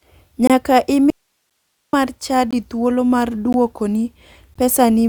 Nyaka imi mar chadi thuolo mar duokoni pesani